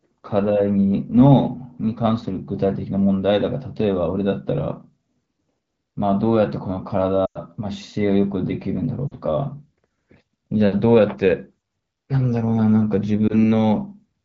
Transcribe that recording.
課題に、の、に関する具体的な問題だから、例えば俺だったら、まあ、どうやってこの体、まあ、姿勢をよくできるんだろうとか、じゃあどうやって、なんだろうな、なんか自分の